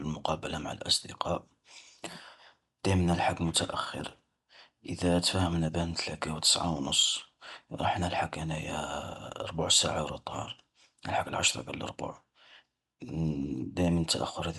المقابلة مع الأصدقاء، دايماً نلحق متأخر. إذا تفاهمنا باه نتلاقاو التسعة ونص، راح نلحق هنا انايا ربع ساعة روطار، نلحق العشرة قل الربع، دايمن التأخر هذا